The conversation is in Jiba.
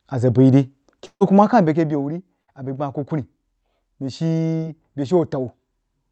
a zəg bəi ri zəu kuh naa kuh bəi a keh beh wuh ri a bəi gbah kuh kun nəng shi beshiu akan